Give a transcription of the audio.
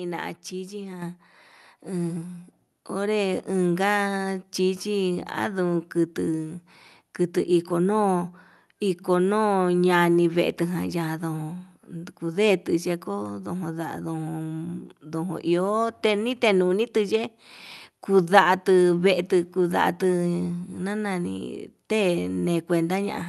chichijan en onre unka chichi andun kutuu, kutuu ikono ikono ñanivetujan yando ukude tuyekodo ondanuu iho, tenite nunitu yee kudatu vee tukudatu nanani te nikuenta ñajan.